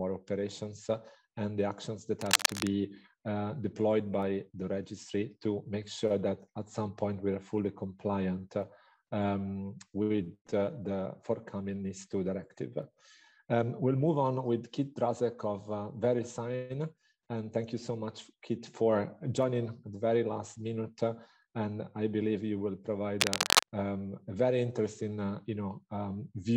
operations and the actions that have to be uh, deployed by the registry to make sure that at some point we are fully compliant um, with uh, the forthcoming NIS2 directive. Um, we'll move on with Kit Drazek of uh, VeriSign. And thank you so much, Kit, for joining at the very last minute. And I believe you will provide a, um, a very interesting uh, you know, um,